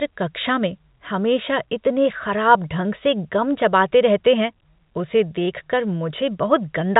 कक्षा में हमेशा इतने खराब ढंग से गम चबाते रहते हैं, उसे देख कर मुझे बहुत गंदा